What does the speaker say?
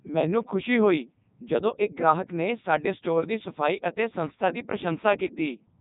ਮੈਨੂੰ ਖੁਸ਼ੀ ਹੋਈ ਜਦੋਂ ਇੱਕ ਗ੍ਰਾਹਕ ਨੇ ਸਾਡੇ ਸਟੋਰ ਦੀ ਸਫ਼ਾਈ ਅਤੇ ਸੰਸਥਾ ਦੀ ਪ੍ਰਸ਼ੰਸਾ ਕੀਤੀ।